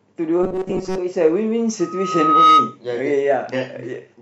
to do a good thing so it's a win win situation for me okay ya